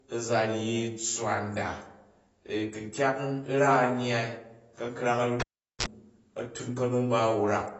u za ryi tsswa nda. Ku kyang ra nnyyai ka̱nkrang a̱ru̱ a̱ tun ka̱nu mba a̱ wrak,